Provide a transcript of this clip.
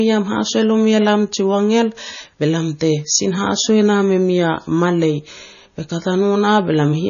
iam haso mue elam ji wangel, be lam te sin haso nam e mi a malei.?" Be kat a no nah be lam e hia